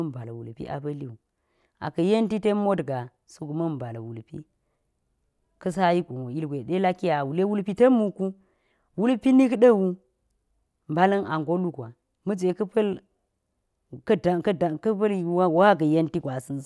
man bal walpi apduwu, aka̱ yentiten motga suk man bal wulpi. Ka sayi gon ilgwe dilaki yek alvule wulpi te̱mwuk ga wulpi nak ɗawu mbala̱m ange lugwa ma̱ jwe waga̱ yenti gwasa̱nso,